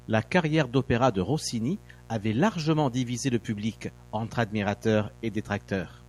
La carrière d'opéra de Rossini avait largement divisé le public entre admirateurs et détracteurs.